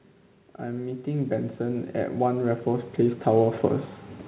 I'm meeting Benson at One Raffles Place Tower first